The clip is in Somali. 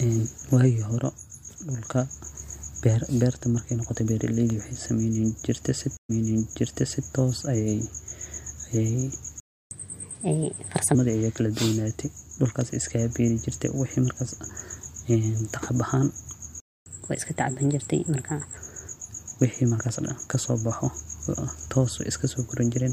Waagi hore dulka berta marka ey noqoto beeraleydha waxey sameyni jirte si toos ayeey farsamadhi ayaa kaladubnaate dulka sey iskagabeeri jirte wixi marka tacab baxaan wey iskatacaban jirte wixi markas kasooboxo toos wey iskasooguran jireen